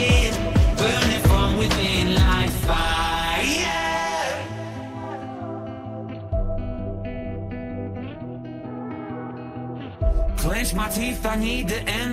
Clench my teeth, I need to end